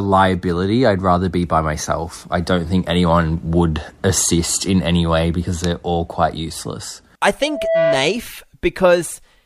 liability. I'd rather be by myself. I don't think anyone would assist in any way because they're all quite useless. I think naif because